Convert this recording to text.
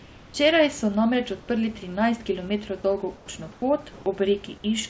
Včeraj so namreč odprli trinajst kilometrov dolgo učno pot ob reki